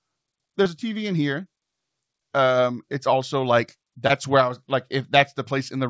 there's a TV in here. Um, it's also like, that's where I was like, if that's the place in the